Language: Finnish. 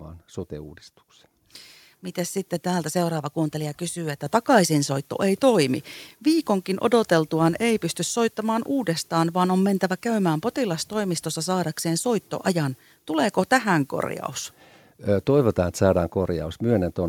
sote Mitäs sitten täältä seuraava kuuntelija kysyy, että takaisinsoitto ei toimi. Viikonkin odoteltuaan ei pysty soittamaan uudestaan, vaan on mentävä käymään potilastoimistossa saadakseen soittoajan. Tuleeko tähän korjaus? Toivotaan, että saadaan korjaus. Myönnän tuonne,